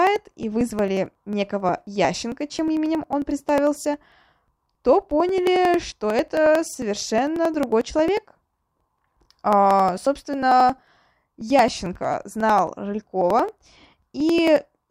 и вызвали некого Ященко, чем именем он представился, то поняли, что это совершенно другой человек. А, собственно, Ященко знал Рылькова и